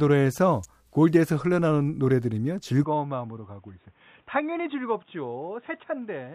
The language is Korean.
도로에서 골드에서 흘러나오는 노래 들으며 즐거운 마음으로 가고 있어요. 당연히 즐겁죠. 새 차인데.